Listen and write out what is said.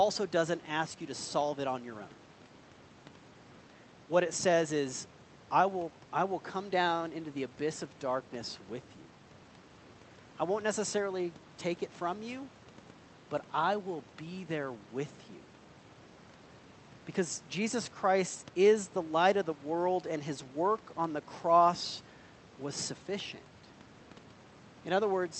also doesn't ask you to solve it on your own. What it says is, I will, I will come down into the abyss of darkness with you. I won't necessarily take it from you, but I will be there with you. Because Jesus Christ is the light of the world, and his work on the cross was sufficient. In other words,